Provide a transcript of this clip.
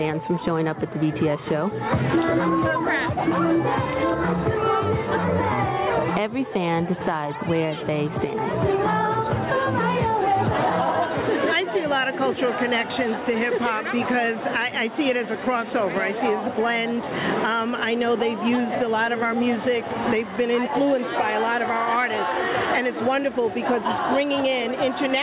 fans from showing up at the BTS show. Every fan decides where they stand. I see a lot of cultural connections to hip hop because I, I, see it as a crossover. I see it as a blend. Um, I know they've used a lot of our music. They've been influenced by a lot of our artists, and it's wonderful because it's bringing in